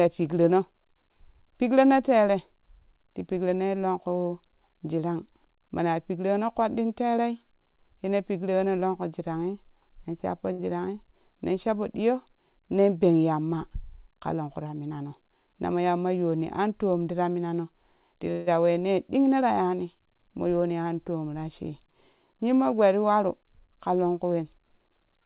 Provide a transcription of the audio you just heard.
pikrono pikrono tere ti pikronoi lonkuu jirang mana pikro no ƙoɗɗin terei yene pikrono lunkjiranhi nen shappo jiranghi nen shapoɗiyo nen beng yamma ƙa longku ta minano na mo yamma yoni antom tira minanon tira wena ding nera yani mo yoni antom rashii yimmo gbee riwaru ƙa longku wen